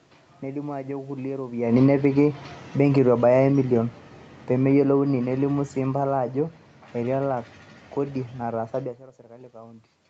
nelimu ajo ore kulie ropiyiani nepiki benki eitu ebaya emilion peemeyiolouni, nelimu sii impala ajo eiti elak kodi netaasa biashara o serkali e kaonti